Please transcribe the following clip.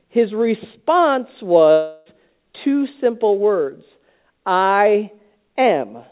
his response was two simple words I am.